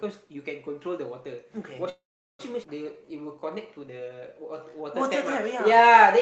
because you can control the water washing machine the it will connect to the water water tap mah ya then